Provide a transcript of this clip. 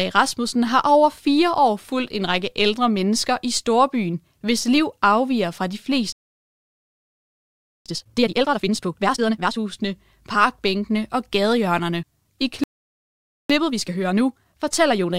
Dag Rasmussen har over fire år fulgt en række ældre mennesker i storbyen, hvis liv afviger fra de flestes. Det er de ældre, der findes på værestederne, værtshusene, parkbænkene og gadehjørnerne. I klippet, vi skal høre nu, fortæller Jona